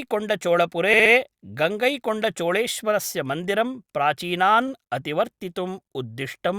गङ्गैकोण्डचोळपुरे गङ्गैकोण्डचोळेश्वरस्य मन्दिरम् प्राचीनान् अतिवर्तितुम् उद्दिष्टम्